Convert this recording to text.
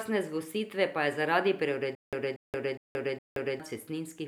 zgostitve pa je zaradi preureditve cestninskih